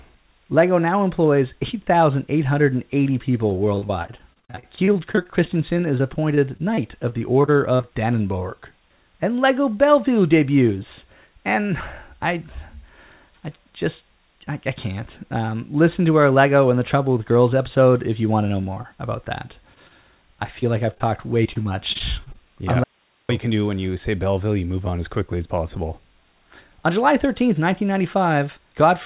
Lego now employs 8,880 people worldwide. Uh, Kirk Christensen is appointed Knight of the Order of Dannebrog. And Lego Belville debuts. And I I just I, I can't. Um, listen to our Lego and the Trouble with Girls episode if you want to know more about that. I feel like I've talked way too much yeah. on you can do when you say Belville, you move on as quickly as possible. On July 13th, 1995,